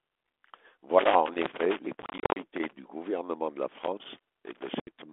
Voilà en effet les priorités du gouvernement de la France et de cette